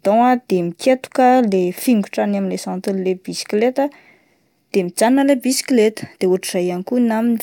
gidon ah de miketoka le fingotra any amin'le jantin'le bisikileta ah de mijanona ilay bisikileta, de ohatran'izay ihany koa ny amin'ny